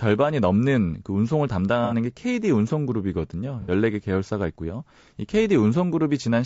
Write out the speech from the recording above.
절반이 넘는 그 운송을 담당하는 게 KD 운송그룹이거든요. 14개 계열사가 있고요. 이 KD 운송그룹이 지난